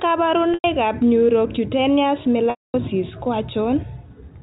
kabarunoik ab Neurocutaneous melanosis ko achon